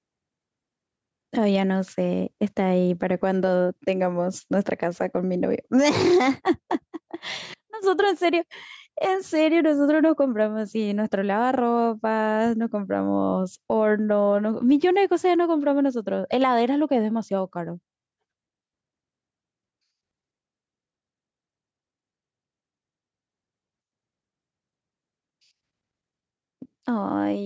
Todavía no sé, está ahí para cuando tengamos nuestra casa con mi novio. Nosotros en serio, en serio, nosotros nos compramos así nuestro lavarropas, nos compramos horno, nos- millones de cosas nos compramos nosotros. Heladera es lo que es demasiado caro. Ay,